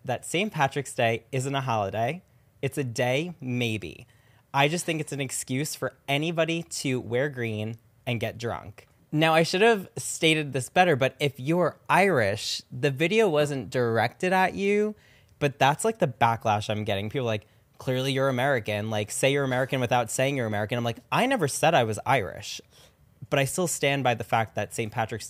that St. Patrick's Day isn't a holiday, it's a day, maybe. I just think it's an excuse for anybody to wear green and get drunk. Now, I should have stated this better, but if you're Irish, the video wasn't directed at you, but that's like the backlash I'm getting. People like, clearly you're American. Like, say you're American without saying you're American. I'm like, I never said I was Irish, but I still stand by the fact that St. Patrick's